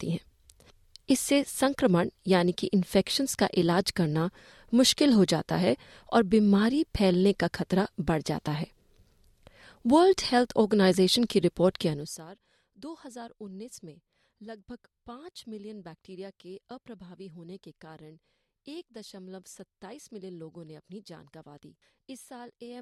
हैं इससे संक्रमण यानी कि इन्फेक्शन का इलाज करना मुश्किल हो जाता है और बीमारी फैलने का खतरा बढ़ जाता है वर्ल्ड हेल्थ ऑर्गेनाइजेशन की रिपोर्ट के अनुसार 2019 में लगभग 5 मिलियन बैक्टीरिया के अप्रभावी होने के कारण एक दशमलव सत्ताईस मिलियन लोगों ने अपनी जान गंवा दी इस साल एएमआर